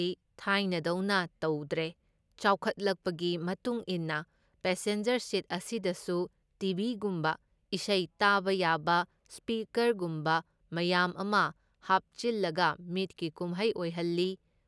ꯊꯥꯏꯅꯗꯧꯅ ꯇꯧꯗ꯭ꯔꯦ, ꯆꯥꯎꯈꯠꯂꯛꯄꯒꯤ ꯃꯇꯨꯡ ꯏꯟꯅ ꯄꯦꯁꯦꯟꯖꯔ ꯁꯤꯠ ꯑꯁꯤꯗꯁꯨ ꯇꯤꯕꯤꯒꯨꯝꯕ ꯏꯁꯩ ꯇꯥꯕ ꯌꯥꯕ ꯁ꯭ꯄꯤꯀꯔꯒꯨꯝꯕ ꯃꯌꯥꯝ ꯑꯃ ꯍꯥꯞꯆꯤꯜꯂꯒ ꯃꯤꯠꯀꯤ ꯀꯨꯝꯍꯩ ꯑꯣꯏꯍꯜꯂꯤ,